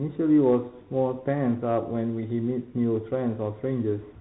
initially was more tensed up when we he meets new friends or strangers